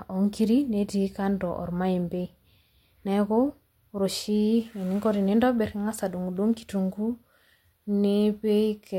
, onkiri , netii kando ormaembei. Niaku ore oshi eninko tenintobir , ingas adungdung kituguu, nipik